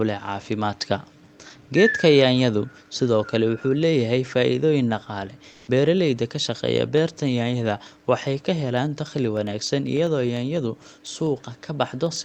leh caafimaadka. Geedka yaanyadu sidoo kale wuxuu leeyahay faa'iidooyin dhaqaale. Beeraleyda ka shaqeeya beerta yaanyada waxay ka helaan dakhli wanaagsan, iyadoo yaanyadu suuqa ka baxdo si